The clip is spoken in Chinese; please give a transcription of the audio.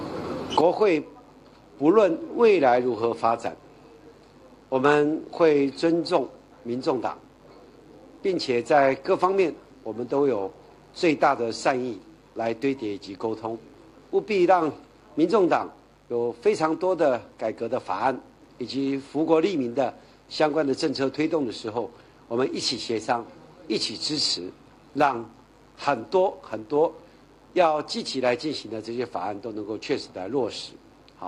国会不论未来如何发展，我们会尊重民众党，并且在各方面我们都有最大的善意来堆叠以及沟通，务必让。民众党有非常多的改革的法案以及福国利民的相关的政策推动的时候，我们一起协商，一起支持，让很多很多要积极来进行的这些法案都能够确实来落实。好，